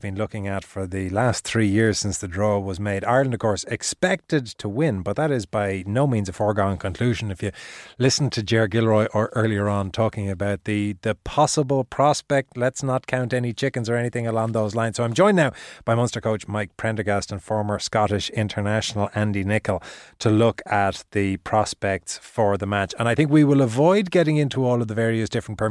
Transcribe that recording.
been looking at for the last three years since the draw was made. Ireland, of course, expected to win, but that is by no means a foregone conclusion. If you listen to Jer Gilroy or earlier on talking about the, the possible prospect, let's not count any chickens or anything along those lines. So I'm joined now by Munster coach Mike Prendergast and former Scottish international Andy Nicol to look at the prospects for the match. And I think we will avoid getting into into all of the various different